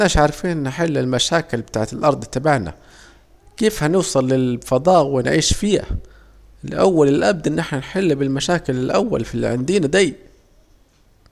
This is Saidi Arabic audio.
عارفين نحل المشاكل بتاعت الأرض تبعنا، كيف هنوصل الفضاء ونعيش فيه، الأول الأبدى نحل في المشاكل الي عندينا دي